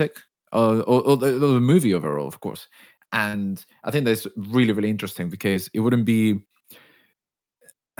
or, or, or, the, or the movie overall, of course. And I think that's really, really interesting because it wouldn't be